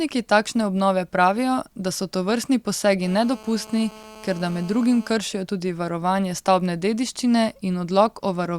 takšne obnove pravijo, da so tovrstni posegi nedopustni, ker da med drugim kršijo tudi varovanje stavbne dediščine in odlok o